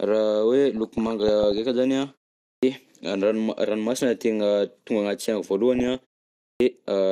Raha hoe loko manga ndreka zany an andranomas- ranomasina tegna tonga agnaty saignako voalohany an